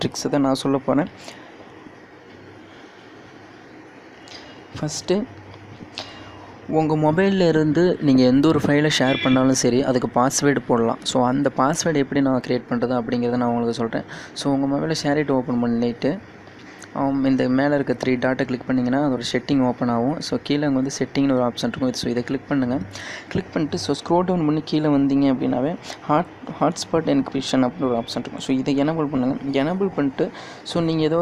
ட்ரிக்ஸை தான் நான் சொல்ல போகிறேன் ஃபஸ்ட்டு உங்கள் மொபைலில் இருந்து நீங்கள் எந்த ஒரு ஃபைலை ஷேர் பண்ணாலும் சரி அதுக்கு பாஸ்வேர்டு போடலாம் ஸோ அந்த பாஸ்வேர்டு எப்படி நான் க்ரியேட் பண்ணுறது அப்படிங்கிறத நான் உங்களுக்கு சொல்கிறேன் ஸோ உங்கள் மொபைலில் ஷேர் இட் ஓப்பன் பண்ணிவிட்டு um, இந்த மேலே இருக்க த்ரீ டாட்டை கிளிக் பண்ணிங்கன்னா அதோட செட்டிங் ஓப்பன் ஆகும் ஸோ கீழே அங்கே வந்து செட்டிங்னு ஒரு ஆப்ஷன் இருக்கும் ஸோ இதை கிளிக் பண்ணுங்கள் கிளிக் பண்ணிட்டு ஸோ ஸ்க்ரோல் டவுன் பண்ணி கீழே வந்தீங்க அப்படின்னாவே ஹாட் ஹாட்ஸ்பாட் என்கிரிப்ஷன் அப்படின்னு ஒரு ஆப்ஷன் இருக்கும் ஸோ இதை எனபிள் பண்ணுங்கள் எனபிள் பண்ணிட்டு ஸோ நீங்கள் ஏதோ